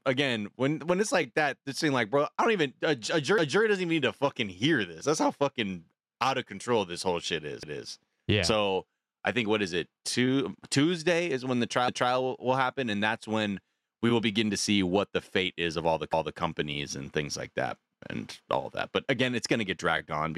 again when when it's like that this thing like bro i don't even a, a, jury doesn't even need to fucking hear this that's how fucking out of control this whole shit is yeah so i think what is it two tuesday is when the trial will happen and that's when we will begin to see what the fate is of all the companies and things like that and all that but again it's going to get dragged on